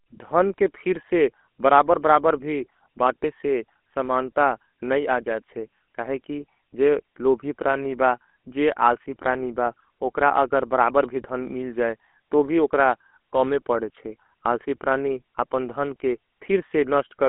धन के फिर से बराबर बराबर भी बाटे से समानता नहीं आजाचे। क्या है कि जे लोभी प्राणी बा जे आलसी प्राणी बा उकरा अगर। बराबर भी धन मिल जाए तो भी उकरा कौमे पड़ेछे आलसी। प्राणी अपन धन के फिर से नष्ट